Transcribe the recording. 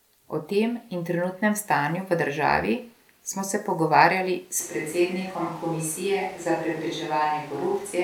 O tem in trenutnem stanju v državi smo se pogovarjali s predsednikom Komisije za preprečevanje korupcije